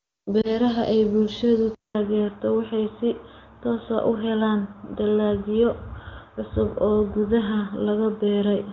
Beeraha ay bulshadu taageerto waxay si toos ah u helaan dalagyo cusub oo gudaha laga beeray.